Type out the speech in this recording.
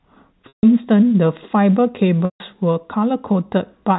for instance the fibre cables were colour coded but